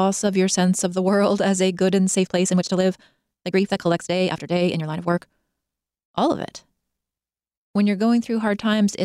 of your sense of the world as a good and safe place in which to live, the grief that collects day after day in your line of work, all of it when you're going through hard times, it's